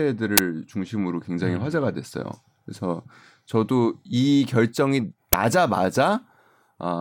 맘카페들을 중심으로 굉장히 음. 화제가 됐어요. 그래서 저도 이 결정이 나자마자